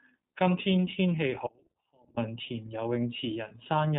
今日天氣好文田游泳池人山